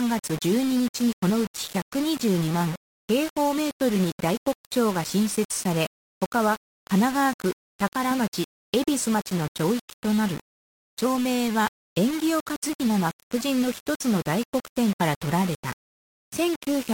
月12日にこのうち122万平方メートルに大黒町が新設され、他は神奈川区、宝町、恵比寿町の町域となる。町名は縁起を担ぎなな福神の一つの大黒天から取られた。